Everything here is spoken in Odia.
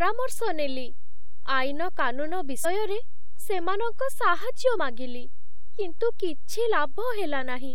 ପରାମର୍ଶ ନେଲି, ଆଇନ କାନୁନ ବିଷୟରେ ସେମାନଙ୍କ ସାହାଯ୍ୟ ମାଗିଲି, କିନ୍ତୁ କିଛି ଲାଭ ହେଲାନାହିଁ!